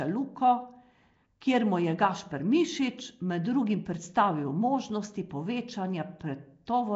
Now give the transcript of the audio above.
še Luko, kjer mu je Gašpar Mišič med drugim predstavil možnosti povečanja pretovora